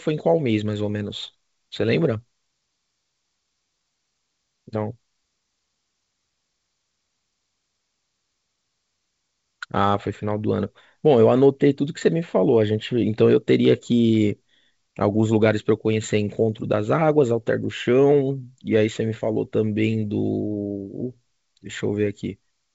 foi em qual mês, mais ou menos? Você lembra? Não. Ah, foi final do ano. Bom, eu anotei tudo que você me falou. A gente, então eu teria aqui alguns lugares para eu conhecer Encontro das Águas, Alter do Chão, e aí você me falou também do. Deixa eu ver aqui.